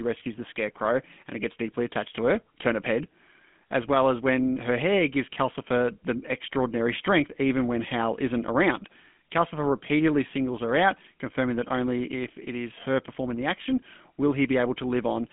rescues the scarecrow and it gets deeply attached to her, turnip head, as well as when her hair gives Calcifer the extraordinary strength even when Howl isn't around. Calcifer repeatedly singles her out, confirming that only if it is her performing the action will he be able to live on